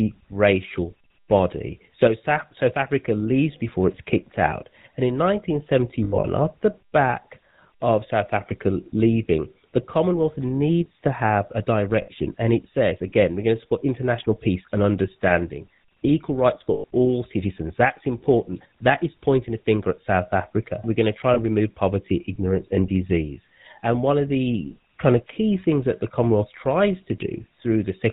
multiracial body. So South Africa leaves before it's kicked out. And in 1971, off the back of South Africa leaving, the Commonwealth needs to have a direction. And it says, again, we're going to support international peace and understanding equal rights for all citizens. That's important. That is pointing a finger at South Africa. We're going to try and remove poverty, ignorance, and disease. And one of the kind of key things that the Commonwealth tries to do through the